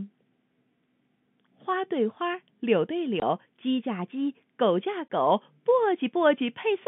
花对花，柳对柳，鸡架鸡，狗架狗，簸箕簸箕配扫